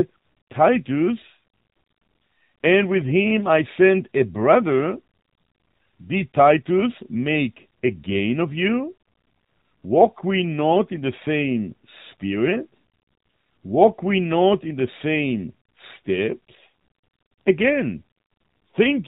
Titus and with him I send a brother. Did Titus make a gain of you? Walk we not in the same spirit? Walk we not in the same steps? Again, think